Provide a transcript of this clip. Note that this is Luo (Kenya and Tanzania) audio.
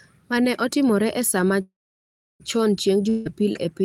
mane otimore e saa machon chieng' Jumapil e piny